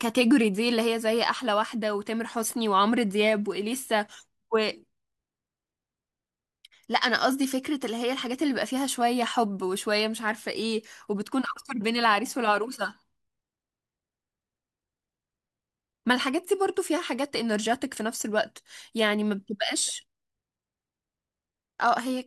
الكاتيجوري دي اللي هي زي احلى واحدة وتامر حسني وعمرو دياب وإليسا و... لا انا قصدي فكرة اللي هي الحاجات اللي بيبقى فيها شوية حب وشوية مش عارفة ايه وبتكون اكتر بين العريس والعروسة ما الحاجات دي برضو فيها حاجات انرجاتك في نفس الوقت يعني ما بتبقاش اه هي